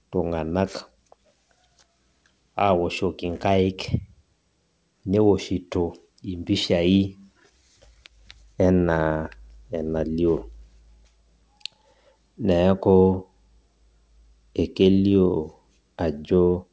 tung'anak awoshoki nkaik, niwoshito impishai enaa enalio. Neeku kelio ajo